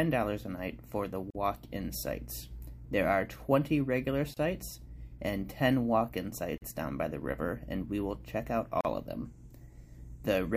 $10 a night for the walk-in sites. There are 20 regular sites and 10 walk-in sites down by the river, and we will check out all of them. The